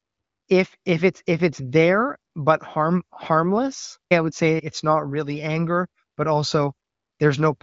if if it's if it's there but harm harmless I would say it's not really anger but also there's no